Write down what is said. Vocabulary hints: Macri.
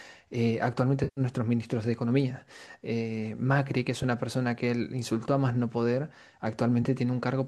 eh, actualmente nuestros ministros de Economía. Eh, Macri, que es una persona que él insultó a más no poder, actualmente tiene un cargo